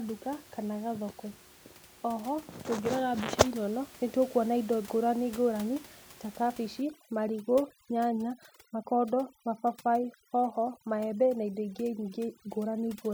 nduka kana gathoko, oho ũngĩrora mbica-inĩ ĩno nĩtũkũona indo ngũrani ngũrani ta kabici, marigũ, nyanya, makondo, mababaĩ, hoho, maembe na indo ingĩ nyingĩ ngũrani